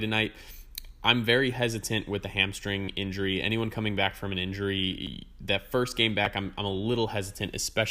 tonight. I'm very hesitant with the hamstring injury. Anyone coming back from an injury, that first game back, I'm, I'm a little hesitant, especially